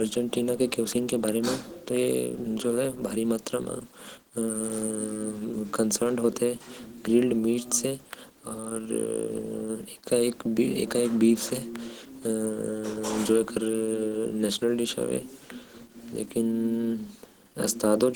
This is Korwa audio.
ए हर सबसे बड़ा बीफ़ खाये वाला जगह हवे। जहा के मन बीफ़ खाथे अउ यहाँ के राष्ट्रीय खाना एमन के असादो